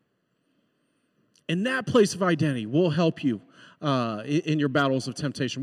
And that place of identity will help you uh, in, your battles of temptation?